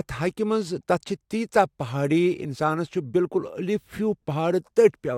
ہایٚکہِ منٛز تتھ چھِ تیٖژاہ پہاڑی انسانس چھُ بالکُل الف ہیٚو پہاڑ تٔٹھۍ پٮ۪وان